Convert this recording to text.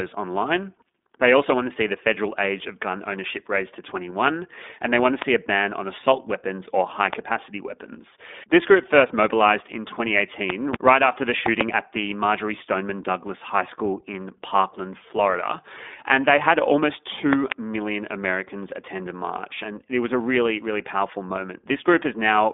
online. They also want to see the federal age of gun ownership raised to 21, and they want to see a ban on assault weapons or high capacity weapons. This group first mobilized in 2018, right after the shooting at the Marjory Stoneman Douglas High School in Parkland, Florida, and they had almost 2 million Americans attend a march, and it was a really, really powerful moment. This group has now